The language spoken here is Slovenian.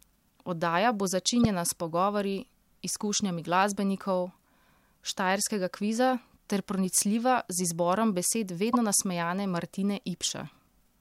Oddaja bo začinjena s pogovori, izkušnjami glasbenikov, Štajerskega kviza ter pronicljiva z izborom besed vedno nasmejane Martine Ipša.